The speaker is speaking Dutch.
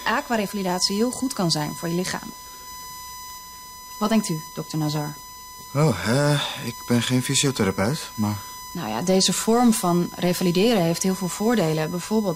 aquarevalidatie heel goed kan zijn voor je lichaam. Wat denkt u, dokter Nazar? Oh, eh, ik ben geen fysiotherapeut, maar... Nou ja, deze vorm van revalideren heeft heel veel voordelen. Bijvoorbeeld